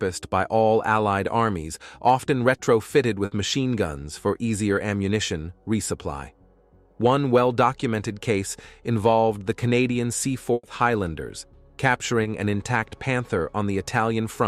by all Allied armies, often retrofitted with machine guns for easier ammunition resupply. One well-documented case involved the Canadian Seaforth Highlanders, capturing an intact panther on the Italian front